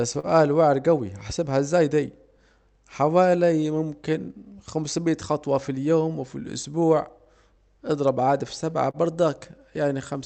سؤال واعر جوي، احسبها ازاي ديه، حوالي خمسميت خطوة في اليوم في الأسبوع اضرب عاد في سبعة برضك يعني